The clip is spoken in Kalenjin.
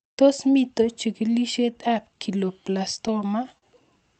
Tos mito chigilet ab glioblastoma